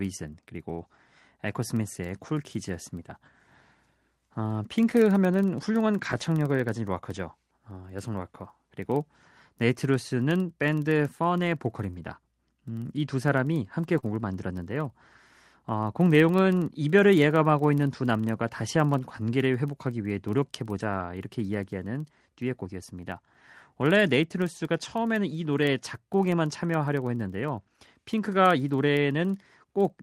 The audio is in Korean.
Reason 그리고 에코스미스의 쿨 c o 키즈였습니다. 어, 아, 핑크 하면은 훌륭한 가창력을 가진 락커죠. 어, 여성 락커 그리고 네이트루스는 밴드 펀의 보컬입니다. 음, 이두 사람이 함께 곡을 만들었는데요. 어, 곡 내용은 이별을 예감하고 있는 두 남녀가 다시 한번 관계를 회복하기 위해 노력해보자 이렇게 이야기하는 뒤의 곡이었습니다. 원래 네이트 루스가 처음에는 이 노래 작곡에만 참여하려고 했는데요. 핑크가 이 노래는 꼭